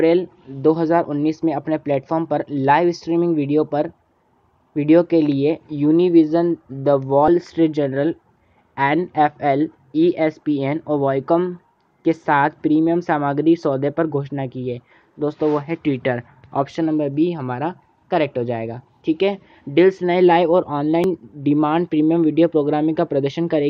अप्रैल 2019 में अपने प्लेटफॉर्म पर लाइव स्ट्रीमिंग वीडियो पर वीडियो के लिए Univision the Wall Street general N F L E S P N और वॉयकॉम के साथ प्रीमियम सामग्री सौदे पर घोषणा की है दोस्तों वो है ट्विटर ऑप्शन नंबर बी हमारा करेक्ट हो जाएगा ठीक है डिल्स नए लाइव और online demand premium video programming का प्रदर्शन करेगी